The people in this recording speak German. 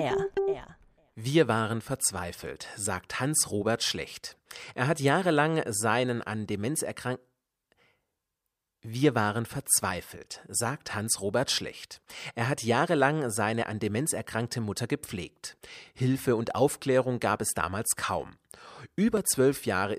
Air. Air. Wir waren verzweifelt, sagt Hans-Robert Schlecht. Er hat jahrelang seinen an Demenz erkrankten wir waren verzweifelt, sagt Hans-Robert Schlecht. Er hat jahrelang seine an Demenz erkrankte Mutter gepflegt. Hilfe und Aufklärung gab es damals kaum. Über zwölf Jahre